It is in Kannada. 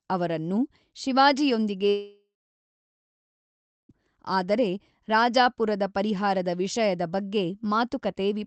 ಅವರನ್ನು ಶಿವಾಜಿಯೊಂದಿಗೆ ಆದರೆ ರಾಜಾಪುರದ ಪರಿಹಾರದ ವಿಷಯದ ಬಗ್ಗೆ ಮಾತುಕತೆ